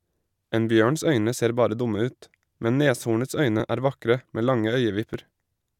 En bjørns øyne ser bare dumme ut, men neshornets øyne er vakre, med lange øyevipper.